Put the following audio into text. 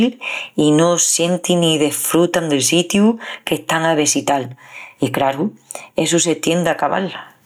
i no sientin ni desfrutan del sitiu qu'están a vesital. I, craru, essu se tien d'acabal.